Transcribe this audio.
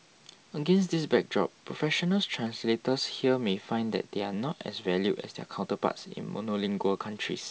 against this backdrop professional translators here may find that they are not as valued as their counterparts in monolingual countries